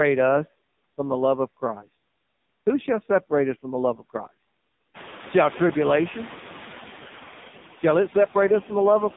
us from the love of Christ? Who shall separate us from the love of Christ? Shall tribulation? Shall it separate us from the love of